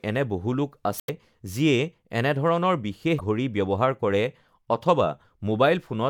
এনে বহু লোক আছে যিয়ে এনে ধৰণৰ বিশেষ ঘড়ী ব্যৱহাৰ কৰে অথবা মোবাইল ফোনত